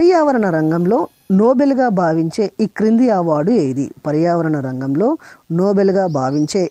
పర్యావరణ రంగంలో నోబెల్గా భావించే ఈ క్రింది అవార్డు ఏది పర్యావరణ రంగంలో నోబెల్గా భావించే